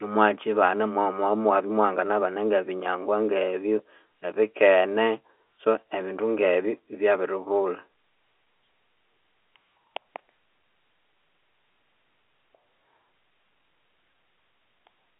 imuwakyibana imuwabya iwanginabana ngebinyangwa ngebyu, ebikene, so ebindu ngebya byabiribulha